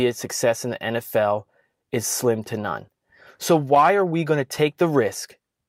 a success in the NFL is slim to none. So why are we going to take the risk